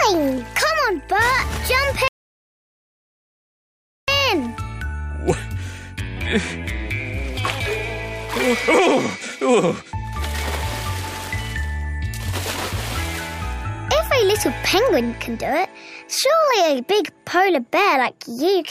fine. Come on, Bert, jump in. If a Every little penguin can do it. Surely a big polar bear like you